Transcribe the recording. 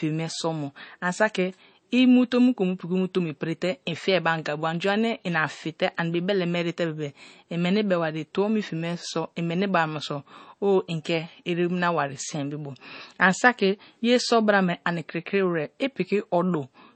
me so̱mo ami saki imu te mu ke mu tomi prite infiebe anga bo anju ane i ani fete ani be bele me erite bebe imeni beware tno mi faye so̱? I meni be be wa mumo so̱ ó nae ete mina wasi sain bebo, an satii je so̱bra me ami kritkri woré ipiki odu